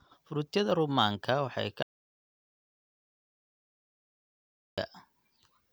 Fruityada rummaanka waxay ka